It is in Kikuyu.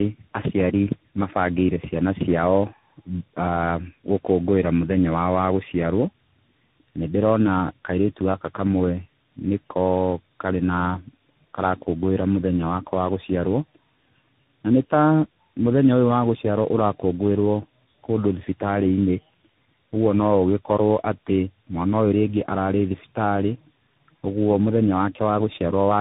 aciari mabangĩire ciana ciao, gũkũngũĩra mũthanya wao wa gũciarwo, nĩ ndĩrona kairĩtu gaka kamwe nĩko karĩ na, karakũngũĩra mũthenya wako wa gũciarwo. Na nĩ ta mũthenya ũyũ wa gũciarwo ũrakũngũĩrwo kũndũ thibitarĩ-inĩ. Ũguo no gũgĩkorwo atĩ, mwana ũyũ rĩngĩ ararĩ thibitarĩ, ũguo mũthenya wake wa gũciarwo